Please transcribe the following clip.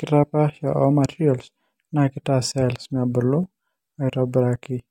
kitapaasha oo materials naa kitaa cells mebulu aitobiraki